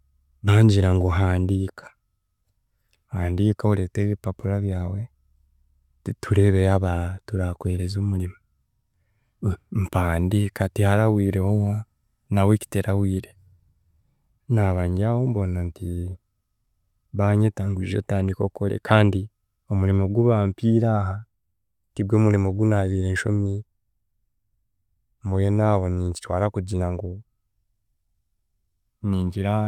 Bangira ngu handiika, handiika oreete ebipapura byawe tureebe yaaba turakuheereze omurimo, mpandiika tiharahwire na week terahwire naaba dyaho mbona nti banyeeta ngu ija otandike okore, kandi omurimo gubampire aha tigwe murimo gunaabiire nshomiire, mbwenu aho ninkitwara kugira ngu ningira